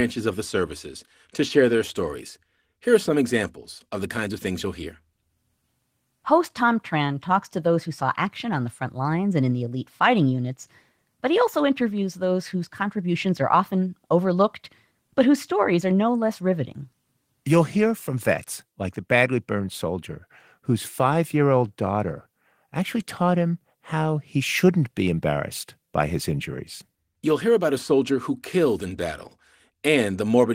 branches of the services to share their stories. Here are some examples of the kinds of things you'll hear. Host Tom Tran talks to those who saw action on the front lines and in the elite fighting units, but he also interviews those whose contributions are often overlooked, but whose stories are no less riveting. You'll hear from vets like the badly burned soldier whose five year old daughter actually taught him how he shouldn't be embarrassed by his injuries. You'll hear about a soldier who killed in battle and the morbid